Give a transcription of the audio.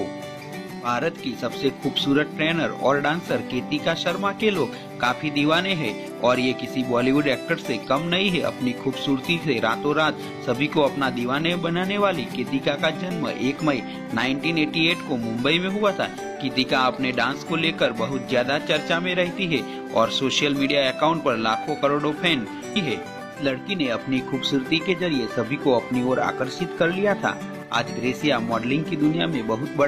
को भारत की सबसे खूबसूरत ट्रेनर और डांसर केतिका शर्मा के लोग काफी दीवाने हैं और ये किसी बॉलीवुड एक्टर से कम नहीं है अपनी खूबसूरती से रातों रात सभी को अपना दीवाने बनाने वाली केतिका का जन्म 1 मई 1988 को मुंबई में हुआ था कीतिका अपने डांस को लेकर बहुत ज़्यादा चर्चा में रहती है और सोशल मीडिया अकाउंट पर लाखों करोड़ों फैन है लड़की ने अपनी खूबसूरती के जरिए सभी को अपनी ओर आकर्षित कर लिया था आज ग्रेसिया मॉडलिंग की दुनिया में बहुत